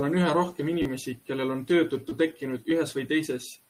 on üha rohkem inimesi, kellel on töö tõttu tekkinud ühes või teises